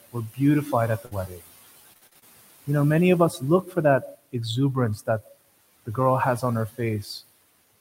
were beautified at the wedding. You know, many of us look for that exuberance that the girl has on her face